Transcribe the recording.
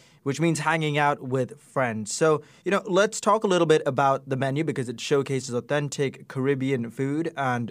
which means hanging out with friends. So, you know, let's talk a little bit about the menu because it showcases authentic Caribbean food and